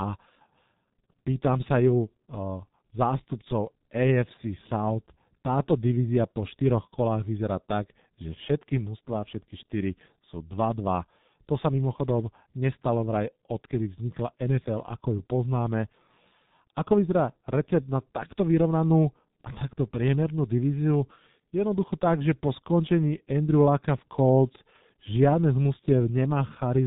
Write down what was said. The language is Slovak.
a pýtam sa ju e, zástupcov AFC South. Táto divízia po štyroch kolách vyzerá tak, že všetky mužstva, všetky štyri sú 2-2 to sa mimochodom nestalo vraj odkedy vznikla NFL, ako ju poznáme. Ako vyzerá recept na takto vyrovnanú a takto priemernú divíziu? Jednoducho tak, že po skončení Andrew Laka v Colts žiadne z mustiev nemá charizmu